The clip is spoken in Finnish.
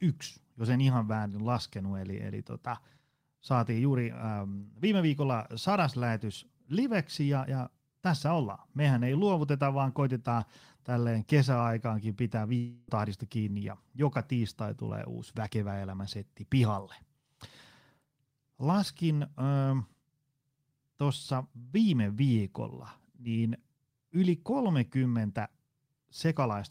jos en ihan väärin laskenut. Eli, eli tota, saatiin juuri ähm, viime viikolla sadas lähetys liveksi ja, ja tässä ollaan. Mehän ei luovuteta, vaan koitetaan tälleen kesäaikaankin pitää viikkotahdista kiinni ja joka tiistai tulee uusi väkevä elämä setti pihalle laskin äh, tuossa viime viikolla, niin yli 30 sekalaista